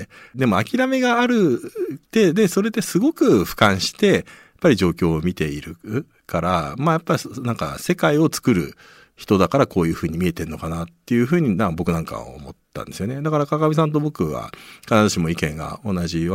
でも諦めがあるって、で、それですごく俯瞰して、やっぱり状況を見ているから、まあ、やっぱりなんか世界を作る人だからこういうふうに見えてんのかなっていうふうにな僕なんかは思ったんですよね。だから川上さんと僕は必ずしも意見が同じわ